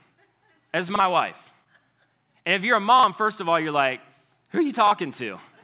as my wife. And if you're a mom, first of all, you're like, who are you talking to?